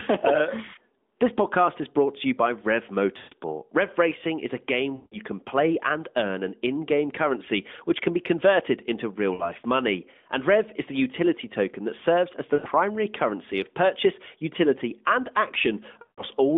uh, this podcast is brought to you by Rev Motorsport. Rev Racing is a game you can play and earn an in game currency, which can be converted into real life money. And Rev is the utility token that serves as the primary currency of purchase, utility, and action across all